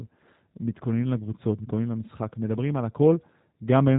מתכוננים לקבוצות, מתכוננים למשחק, מדברים על הכל, גם בינינו